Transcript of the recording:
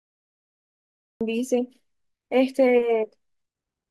dice. Este,